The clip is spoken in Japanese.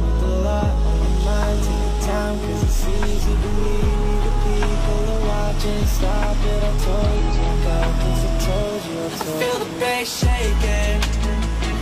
take it